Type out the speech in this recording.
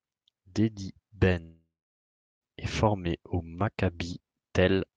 Dedi Ben est formé au Maccabi